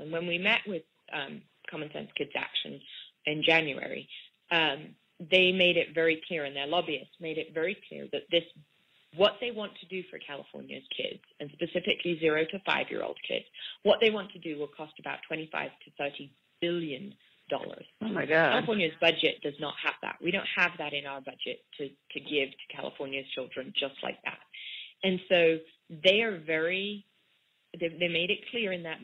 And when we met with um, Common Sense Kids Action in January, um, they made it very clear, and their lobbyists made it very clear that this what they want to do for California's kids, and specifically zero to five year old kids, what they want to do will cost about 25 to 30 billion dollars. Oh my God! California's budget does not have that. We don't have that in our budget to to give to California's children just like that. And so they are very. They, they made it clear in that